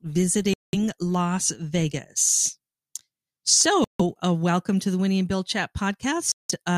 visiting Las Vegas. So, uh, welcome to the Winnie and Bill Chat podcast. Uh,